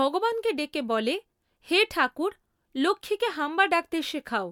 ভগবানকে ডেকে বলে, হে ঠাকুর, লক্ষ্মীকে হাম্বা ডাকতে শেখাও!